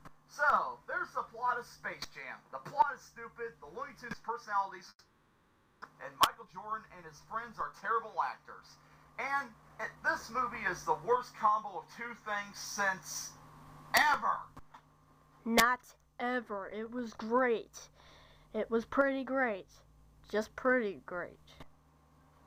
So, there's the plot of Space Jam. The plot is stupid, the Looney Tunes personalities and Michael Jordan and his friends are terrible actors. And this movie is the worst combo of two things since ever! Not ever. It was great. It was pretty great. Just pretty great.